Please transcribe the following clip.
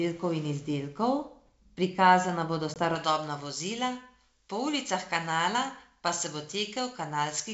pridelkov in izdelkov, prikazana bodo starodobna vozila, po ulicah Kanala pa se bo tekel Kanalski